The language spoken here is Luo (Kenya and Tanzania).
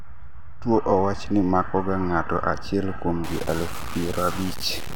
tuwo owachni makoga ng'ato achiel kuom ji aluf pier abich